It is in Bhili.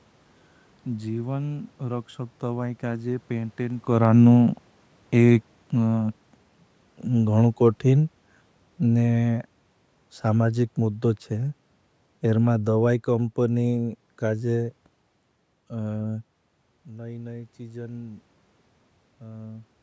जीवन रक्षब दवाई काजे पेंटेंट करानु एक गणु कोठिन ने सामाजिक मुद्धोच्छे। इरमा दवाई कंपनी काजे नई नई चीजन